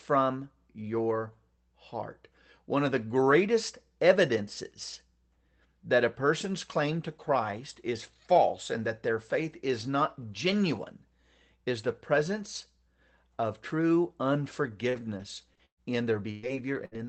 from your heart. One of the greatest evidences that a person's claim to Christ is false and that their faith is not genuine is the presence of true unforgiveness in their behavior and in